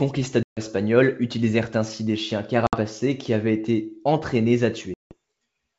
conquistadors espagnols utilisèrent ainsi des chiens carapacés qui avaient été entraînés à tuer.